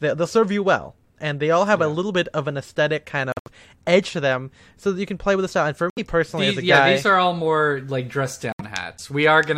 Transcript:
they, will serve you well, and they all have yeah. a little bit of an aesthetic kind edge to them, so that you can play with the style. And for me personally, these, as a yeah, guy, these are all more like dress down hats. We are gonna